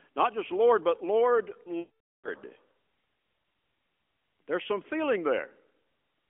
Not just Lord, but Lord, Lord. There's some feeling there.